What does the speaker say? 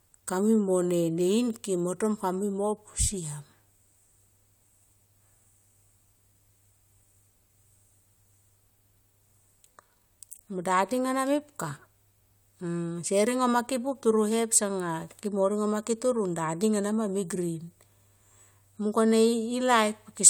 kamui mo ne in ke motom kami mui mo pu siam. Mo dading ana mepka se ringoma ke toro hebs anga ke mo ringoma ke toro dading ana ma me grin. Mung kone i laik kese